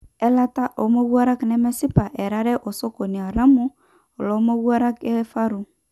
Elata omowuarak nemesipa erare osokoni haramu lo mowarak e faru.